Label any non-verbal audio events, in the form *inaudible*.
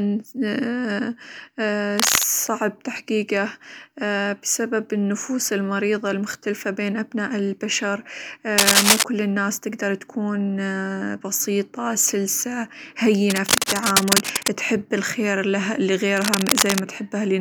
*hesitation* صعب تحقيقه؛ بسبب النفوس المريظة المختلفة بين أبناء البشر، *hesitation* مو كل الناس تقدر تكون *hesitation* بسيطة، سلسة، هينة في التعامل، تحب الخير -لها- لغيرها زي ما تحبه